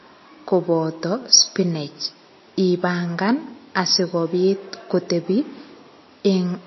koboto spinach. Ipangan, asikobit kotebi eng